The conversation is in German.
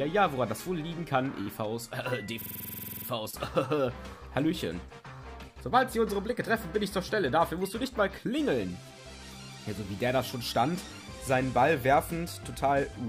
ja, woran das wohl liegen kann. EVs, äh, DVs, Hallöchen. Sobald sie unsere Blicke treffen, bin ich zur Stelle. Dafür musst du nicht mal klingeln. Ja, so wie der da schon stand, seinen Ball werfend, total